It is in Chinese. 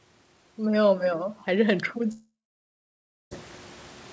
没有没有，还是很初级